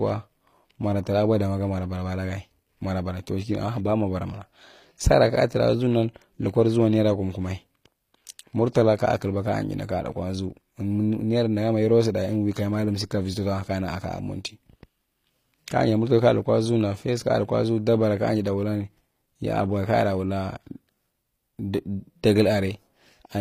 mwata tra bwa damwa kamolaa baralagae molabara kinu tow baa mola bara mana saara kaa tra zuu dan lukwar zuuwan naira kumkumwa murtala kaa killi kaa njinda kaa lukwar zuu ning naira nigamma yerow tsuda uvwi ka yamaalum si ka vi sula kaa na monti kaa jimorto kaa lukwa zuu da fas kaa lukwa zuu dabbara kaa jiddai wulan yaabwa kaara wulaa elha dagil’arae